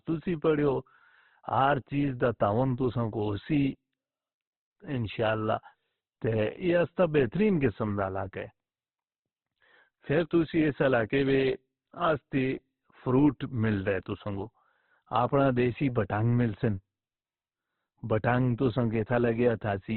توسی پڑھیو۔ ہر چیز دا تعاون تسنگو ہسی انشاءاللہ۔ تے یہ اس تا بہترین قسم دا علاقہ ہے۔ پھر تسیں اس علاقے بھی آستے فروٹ ملتے تسنگو۔ اپنا دیسی بٹانگ ملسن۔ بٹانگ تسنگ اتھا لگے اتھا سی۔